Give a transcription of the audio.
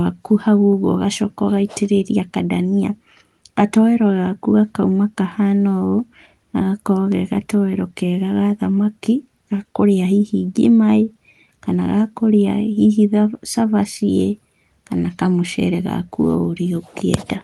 twaku hau ũguo ũgacoka ũgaitĩrĩria kandania, gatoero gaku gakaima kahana ũũ, gagakorwo gegatoero kega gathamaki, gakũrĩa hihi ngimaĩ, kana gakũrĩa hihi tha cabaciĩ, kana kamũcere gaku oũrĩa ũngĩenda.